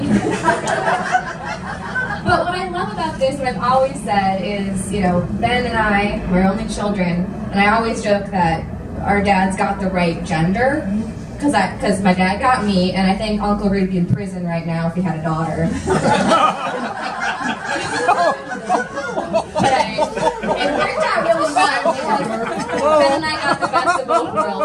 but what I love about this, what I've always said is, you know, Ben and I, we're only children, and I always joke that our dad's got the right gender. Cause I, cause my dad got me, and I think Uncle Reed'd be in prison right now if he had a daughter. It worked out really well because Ben and I got the best of both